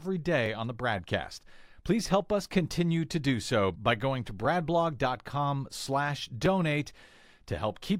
every day on the BradCast. Please help us continue to do so by going to bradblog.com slash donate to help keep